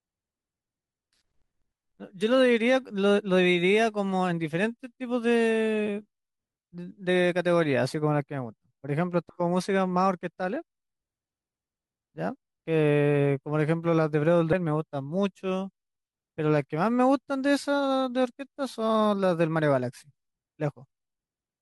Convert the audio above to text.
yo lo dividiría, lo, lo dividiría como en diferentes tipos de, de, de categorías, así como las que me gustan. Por ejemplo, están como músicas más orquestales, ¿ya? Que, como por ejemplo las de Breath of the Wild me gustan mucho, pero las que más me gustan de esas de orquesta son las del Mario Galaxy, lejos.